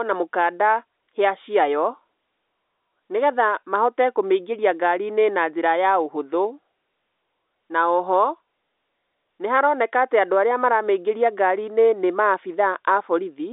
na mũkanda hĩa ciayo, nĩgetha mahote kũmĩingĩria ngari-inĩ na njĩra ya ũhũthũ, na o ho nĩharoneka atĩ andũ arĩa maramĩingĩria ngari-inĩ nĩ maabitha a borithi,